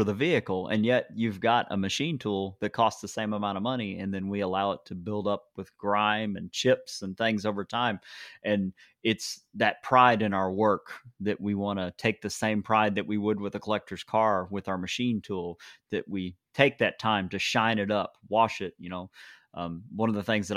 the vehicle. And yet you've got a machine tool that costs the same amount of money. And then we allow it to build up with grime and chips and things over time. And it's that pride in our work that we want to take the same pride that we would with a collector's car with our machine tool, that we take that time to shine it up, wash it. You know, um, one of the things that